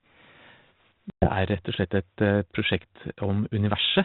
er rett og slett et prosjekt om universet.